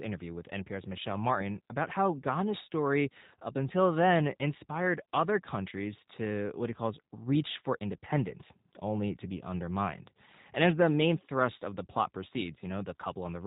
interview with NPR's Michelle Martin about how Ghana's story up until then inspired other countries to what he calls reach for independence only to be undermined. And as the main thrust of the plot proceeds, you know, the couple on the